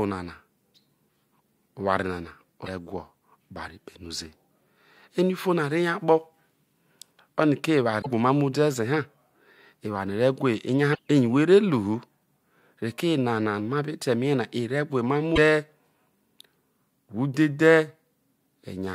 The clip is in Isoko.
onana oware nana re wha okpa rekpehru ze ere ofo no a re yo akpo oroni ko eware wha emamo de ze na, eware no̱ e re wha eny aha eye whẹre ru reko enana no ma be ta eme rie na e re wha emamo ode nud hedhe e̱